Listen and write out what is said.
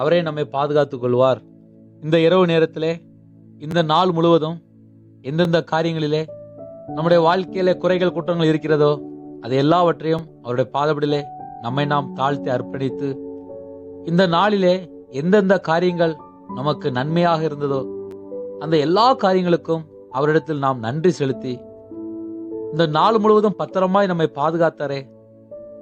அவரே நம்மை பாதுகாத்துக் கொள்வார் இந்த இரவு நேரத்திலே இந்த நாள் முழுவதும் எந்தெந்த காரியங்களிலே நம்முடைய வாழ்க்கையிலே குறைகள் குற்றங்கள் இருக்கிறதோ அது எல்லாவற்றையும் அவருடைய பாதபடியிலே நம்மை நாம் தாழ்த்தி அர்ப்பணித்து இந்த நாளிலே எந்தெந்த காரியங்கள் நமக்கு நன்மையாக இருந்ததோ அந்த எல்லா காரியங்களுக்கும் அவரிடத்தில் நாம் நன்றி செலுத்தி இந்த நாள் முழுவதும் பத்திரமாய் நம்மை பாதுகாத்தாரே